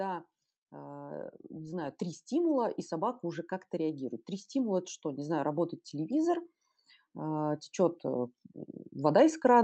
э, не знаю, три стимула, и собака уже как-то реагирует. Три стимула – это что? Не знаю, работает телевизор, э, течет вода из крана,